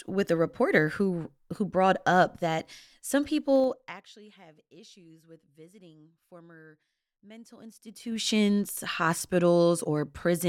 with a reporter who who brought up that some people actually have issues with visiting former mental institutions, hospitals, or prisons